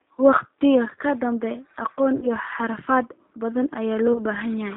Waqti ka dib, aqoon iyo xirfado badan ayaa loo baahan lahaa.